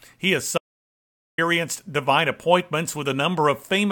He is someone experienced divine appointments with a number of famous